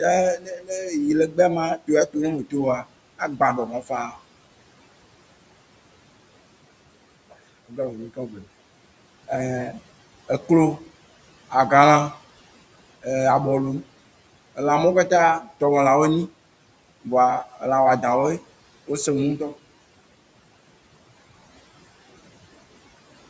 Ne ne eyi le gbea agba ɖɔ nawò fãa. eklo, agãlã, abɔlu, elã mawó kpata, tɔme lã wó nyi. Vɔa elã wɔ adã wóe. Wó sẽ ŋu ŋutɔ.